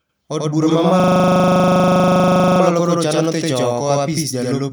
Od bura mamalo koro chano thicho oko apis jalup